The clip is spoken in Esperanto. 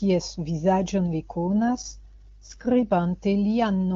kies vizaĝon li konas, skribante lian